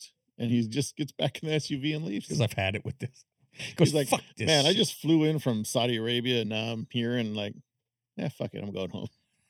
And he just gets back in the SUV and leaves. Because I've had it with this. Goes, He's like, "Fuck this, man! I just flew in from Saudi Arabia, and now I'm here, and like, yeah, fuck it, I'm going home."